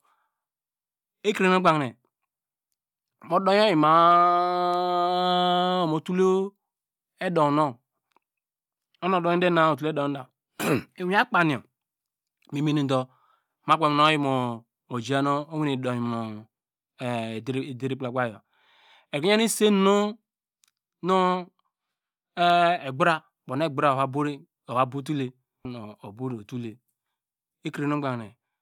ekro nu ogbanke mu dow oyi ma- a motul edow nu okuno odaw de utul edow nu miwin akpan yor mi meneꞌ du monu ederkpakpa ekro yan isan nu ebra ova bow tule ekrenu ogbanke